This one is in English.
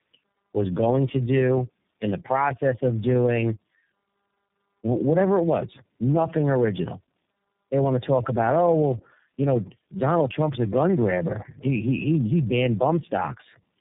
was going to do, in the process of doing, whatever it was. Nothing original. They want to talk about, oh well, you know, Donald Trump's a gun grabber. He he he he banned bump stocks,